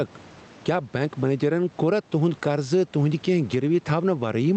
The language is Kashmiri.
! کیٛاہ بینک منیجرن کوٚر تٗہٗند قرضہٕ تٗہندِ كینہہ گِروی تھونہٕ ورٲیی